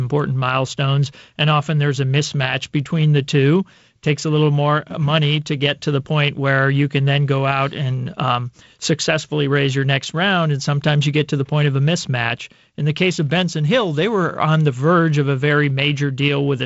important milestones, and often there's a mismatch between the two takes a little more money to get to the point where you can then go out and um, successfully raise your next round. And sometimes you get to the point of a mismatch. In the case of Benson Hill, they were on the verge of a very major deal with a